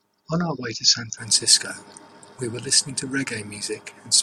On our way to San Francisco, we were listening to reggae music and